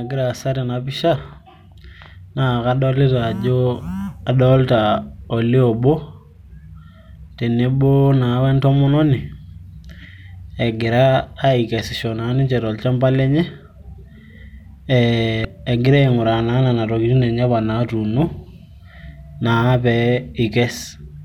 nagira aasa tena pisha, naa kadolita ajo, kadolta olee obo, tenebo naa wentomononi, egira aikesisho na ninche tolchamba lenye, eh egira aing'uraa naa nena tokiting' enye apa natuuno, naa pee ikes.